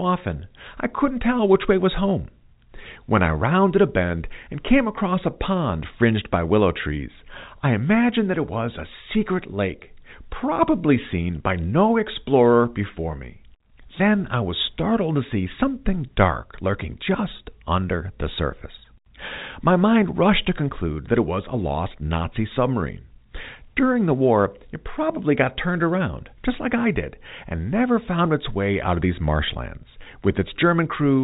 often, I couldn't tell which way was home. When I rounded a bend and came across a pond fringed by willow trees, I imagined that it was a secret lake, probably seen by no explorer before me. Then I was startled to see something dark lurking just under the surface. My mind rushed to conclude that it was a lost Nazi submarine. During the war, it probably got turned around, just like I did, and never found its way out of these marshlands, with its German crew